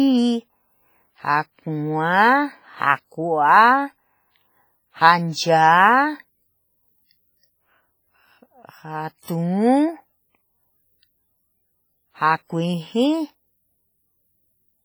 kui, jaa kuaa, jaa kuuá, jaa nchaa, yaa tuun, jaa kuijii.